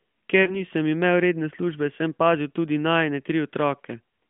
Ker nisem imel redne službe, sem pazil tudi najine tri otroke.